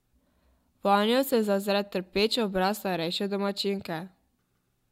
Vanjo se zazre trpeč obraz starejše domačinke.